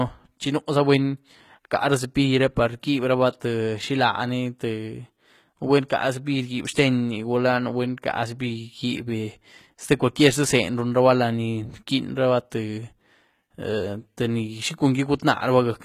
chi nú zá buny rcá ra cepigllí re par quiebraba tïé xilani tïé, gula un buny rcá cepigllí rgyieb xtenyni gula nu buny rcá cepigllí rgyieb ztïé cualquier ztïé zeny runraba lanyí ni rquieraba tïé tïé ni xicungi gut´naraba gyíec´ní